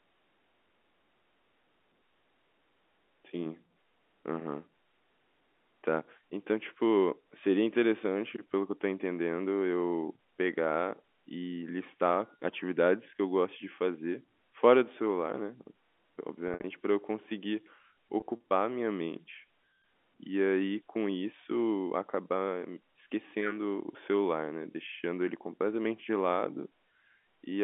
sim, aham, tá. Então, tipo, seria interessante, pelo que eu tô entendendo, eu pegar e listar atividades que eu gosto de fazer fora do celular, né? Obviamente, para eu conseguir ocupar minha mente E aí, com isso, acabar esquecendo o celular, né? Deixando ele completamente de lado e